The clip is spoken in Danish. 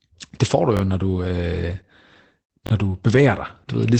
det får du jo, når du, øh, når du bevæger dig, du ved,